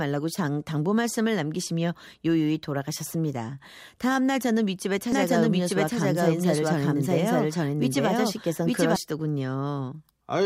말라고 장, 당부 말씀을 남기시며 요유히 돌아가셨습니다. 다음날 저는 윗집에 찾아가 음료수와 감사 인사를 전했는데요. 윗집 아저씨께서는 그러시더군요. 아이